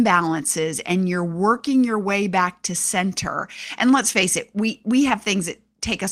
imbalances and you're working your way back to center, and let's face it, we, we have things that take us